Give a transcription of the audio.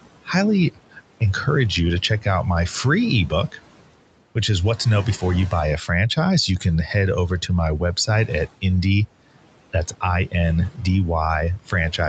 highly encourage you to check out my free ebook, which is What to Know Before You Buy a Franchise. You can head over to my website at indie, that's I-N-D-Y,